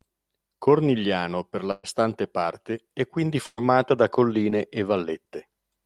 Cornigliano per la restante parte è quindi formata da colline e vallette.